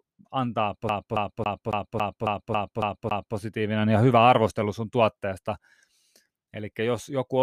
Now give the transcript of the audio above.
antaa positiivinen ja hyvä arvostelu sun tuotteesta. Eli jos joku